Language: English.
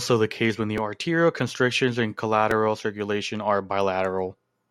the case when the arterial constriction and collateral circulation are bilateral.